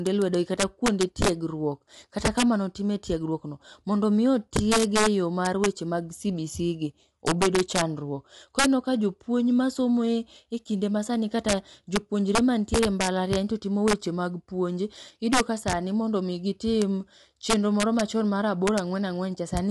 lewdogi kata kunde tiegruok kata kama notime tiegruokno mondo mi otiege eyo mar eweche mag sibisigi obedo chandruok. Koro inenoka jopuonj masomo ekinde masanigi kata jopuonjre mantiere embalariany totimo weche mag puonj iyudo kasani mondo mi gitim chenro moro machon mar aboro ang'wen ang'wencha sani